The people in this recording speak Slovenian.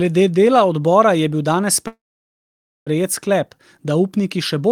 Glede dela odbora je bil danes sprejet sklep, da upniki še